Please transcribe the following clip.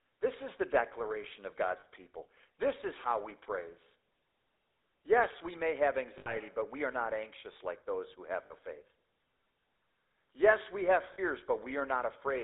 This is the declaration of God's people. This is how we praise. Yes, we may have anxiety, but we are not anxious like those who have faith. Yes, we have fears, but we are not afraid